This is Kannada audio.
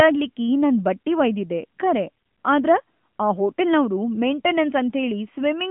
ಈಜಾಡ್ಲಿಕ್ಕಿ ನನ್‌ ಬಟ್ಟಿ ವಯ್ದಿದ್ದೆ ಖರೆ ಆದ್ರ ಆ ಹೋಟೆಲ್ನವ್ರು ಮೆಂಟೆನನ್ಸ್‌ ಅಂತ್ಹೇಳಿ ಸ್ಮಿಮಿಂಗ್‌